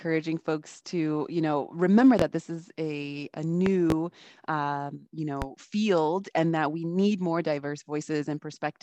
encouraging folks to, you know, remember that this is a, a new, um, you know, field and that we need more diverse voices and perspectives